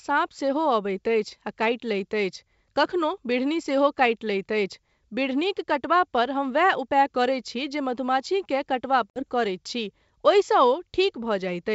साँप सेहो अबैत अछि आ काटि लैत अछि, कखनो बिढ़नी सेहो काटि लैत अछि, बिढ़नीक कटबा पर हम वैह उपाय करैत छी जे मधुमाछीकेँ कटबा करैत छी, ओहिसँ ओ ठीक भऽ जाइत